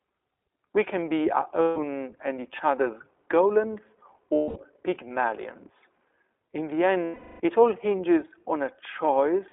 We can be our own and each other's golems pygmalions. In the end, it all hinges on a choice